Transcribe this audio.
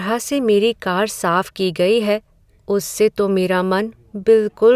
तरह से मेरी कार साफ की गई है उससे तो मेरा मन बिलकुल